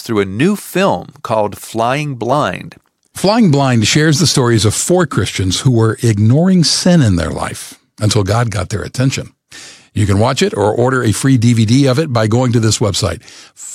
through a new film called Flying Blind. Flying Blind shares the stories of four Christians who were ignoring sin in their life until God got their attention. You can watch it or order a free DVD of it by going to this website,